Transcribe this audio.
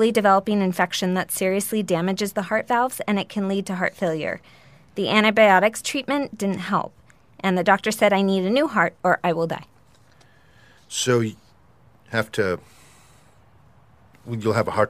developing infection that seriously damages the heart valves and it can lead to heart failure. The antibiotics treatment didn't help and the doctor said I need a new heart or I will die. So you have to. You'll have a heart